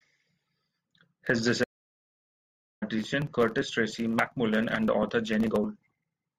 His descendants mathematician Curtis Tracy McMullen and the author Jeanie Gould.